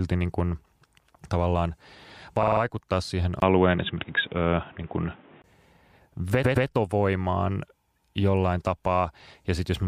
silti niin kuin, tavallaan vaikuttaa siihen alueen esimerkiksi ö, niin kuin vetovoimaan jollain tapaa. Ja sitten jos mä